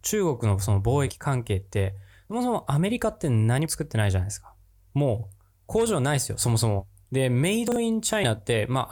中国のその貿易関係って、もそもアメリカって何作ってないじゃないですか。もう、工場ないですよ、そもそも。で、メイドインチャナって、ま